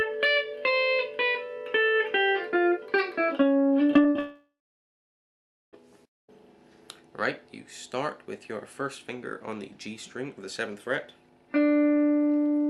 start with your first finger on the G string of the 7th fret, then